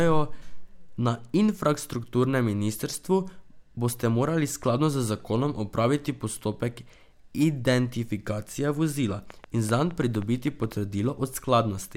na infrastrukturnem ministrstvu, boste morali skladno z zakonom opraviti postopek identifikacije vozila in zanj pridobiti potrdilo o skladnosti,